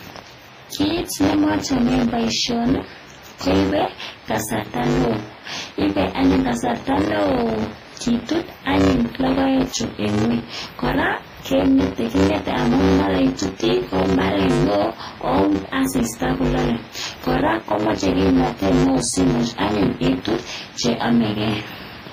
Kit nemachome boisioni ko koibei kasarta neo ibe anyun kasarta neo kitut anyun logoechu eng nguny kora kengetei, kengetei amu mara ituti mbaret neo ako asista kololei, kora komoche kimnatet neo simuch anyun itut che yomeigei.